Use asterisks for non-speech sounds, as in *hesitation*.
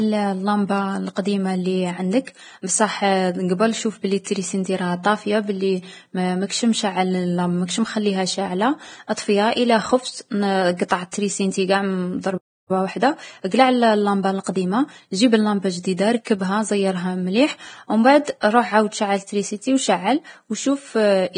الـ اللامبة القديمة لي عندك، بصح قبل شوف بلي التريسينتي راها طافية، بلي ما مكش مشعل الـ الـ ماكش مخليها شاعلة. اطفيها، إلا خفت نـ اقطع تريسينتي قاع مـ ضربة وحدة اقلع اللـ اللامبة القديمة، جيب اللامبة الجديدة ركّبها زيّرها مليح و مبعد روح عاود شعّل التريسينتي و شعّل و شوف *hesitation*